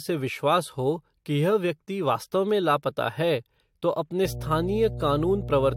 से विश्वास हो कि यह व्यक्ति वास्तव में लापता है, तो अपने स्थानीय कानून प्रवर्तन